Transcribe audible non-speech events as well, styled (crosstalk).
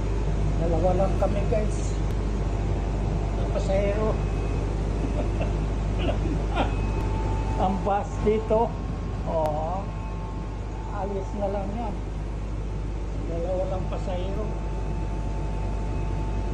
Dalawa lang kami guys. Napasahero. (laughs) Ang bus dito. Oh alis na lang yan dalawa lang pasahero